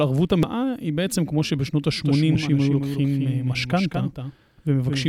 ערבות בהלוואה היא בעצם כמו שבשנות ה-80 אנשים היו לוקחים אה, משכנתה, ומבקשים